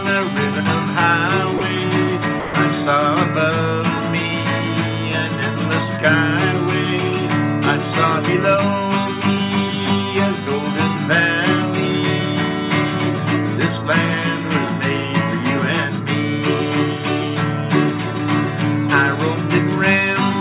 the ribbon of highway, I saw above me an endless sky. chave não